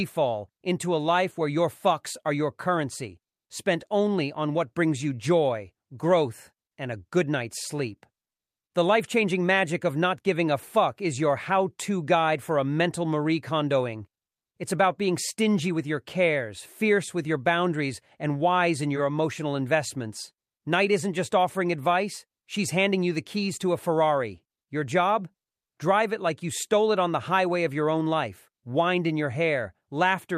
freefall into a life where your fucks are your currency spent only on what brings you joy, growth, and a good night's sleep. The life changing magic of not giving a fuck is your how to guide for a mental Marie Kondoing. It's about being stingy with your cares, fierce with your boundaries, and wise in your emotional investments. Knight isn't just offering advice, she's handing you the keys to a Ferrari. Your job? Drive it like you stole it on the highway of your own life, wind in your hair, laughter